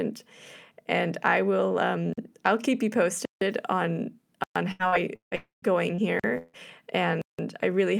And I will um, I'll keep you posted on on how I, I going here. And I really